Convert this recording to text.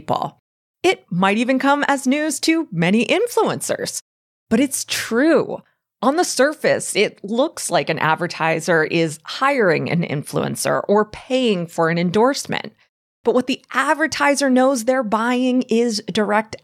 people. It might even come as news to many influencers. But it's true. On the surface, it looks like an advertiser is hiring an influencer or paying for an endorsement. But what the advertiser knows they're buying is direct